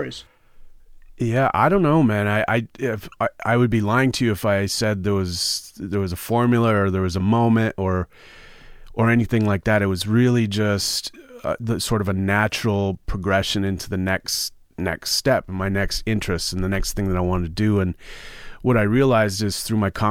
stories? Yeah, I don't know, man. I I, if, I I would be lying to you if I said there was there was a formula or there was a moment or or anything like that. It was really just uh, the, sort of a natural progression into the next next step and my next interest and the next thing that I wanted to do. And what I realized is through my comedy